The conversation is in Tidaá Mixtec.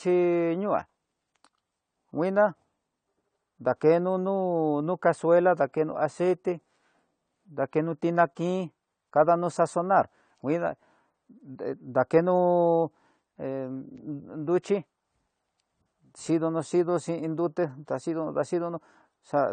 nu'á nguina dakeno no casuela nakeno no aceite, dakeno tinakin kadano xaxonar kuida ndakeno em nduxhi, xhidono xhin nduté daxhi daxhidono xa